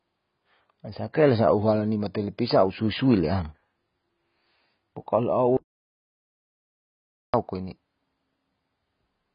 ansakele sau hualan ni ma telepisa a'u suisui leam, pokalo a'i nau koine,